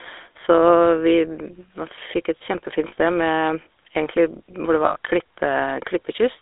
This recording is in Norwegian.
Så vi va fikk et kjempefint sted med egentlig bm hvor det var klippe klippekyst.